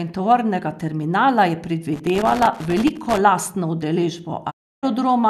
in tovornega terminala je predvidevala veliko lastno udeležbo Aerodroma,